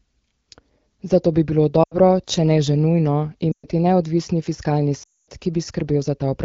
Zato bi bilo dobro, če ne že nujno, imeti neodvisni fiskalni svet, ki bi skrbel za ta